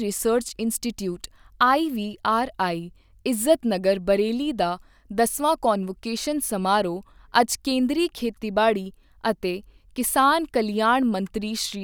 research institute IVRI, Izatnagar Bareilly ਦਾ ਦਸਵਾਂ convocation ਸਮਾਰੋਹ ਅੱਜ ਕੇਂਦਰੀ ਖੇਤੀਬਾੜੀ ਅਤੇ ਕਿਸਾਨ ਕਲਿਆਣ ਮੰਤਰੀ ਸ਼੍ਰੀ